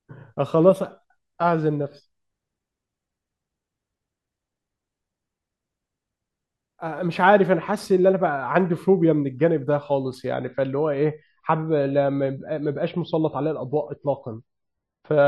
اه خلاص اعزل نفسي اه مش عارف انا حاسس ان انا بقى عندي فوبيا من الجانب ده خالص يعني فاللي هو ايه حابب لا- ما يبقى- ما بقاش مسلط عليه الاضواء اطلاقا ف